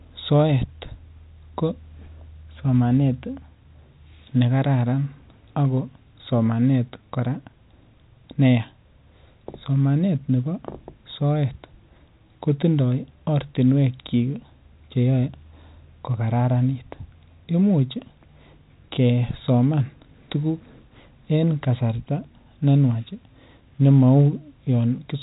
soet ko somanet ne kararan ako somanet kora neyaa somanet nebo soet kotinye ortinwekyik Che yae ko Kararanit Imuch kesoman tuguk en kasarta ne nwach ne mauu yon